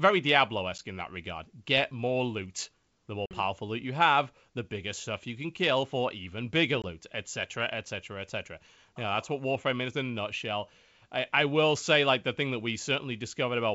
very Diablo esque in that regard. Get more loot. The more powerful loot you have, the bigger stuff you can kill for even bigger loot, etc., etc., etc. Yeah, that's what Warframe is in a nutshell. I, I will say, like, the thing that we certainly discovered about